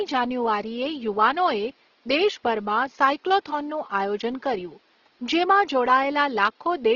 જાન્યુઆરીએ યુવાનોએ દેશભરમાં સાઇક્લૉથોનનું આયોજન કર્યું જેમાં જોડાયેલા લાખો